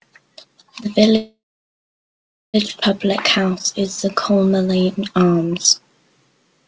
The village public house is the Cholmeley Arms.